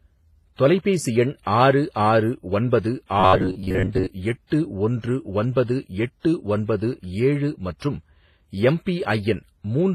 தொலைபேசி எண் ஆறு ஆறு ஒன்பது ஆறு இரண்டு எட்டு ஒன்று ஒன்பது எட்டு ஒன்பது ஏழு மற்றும் எம்பிஐஎன் மூன்று